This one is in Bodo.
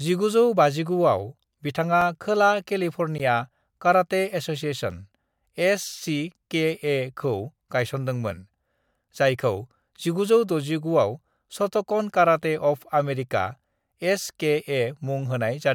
"1959 आव, बिथाङा खोला कैलिफोर्निया कराटे एसोसिएशन (एससीकेए) खौ गायसनदोंमोन, जायखौ1969 आव शोटोकन कराटे ऑफ अमेरिका (एसकेए) मुं होनाय